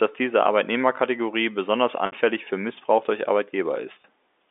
dass diese Arbeitnehmerkategorie besonders anfällig für Missbrauch durch Arbeitgeber ist.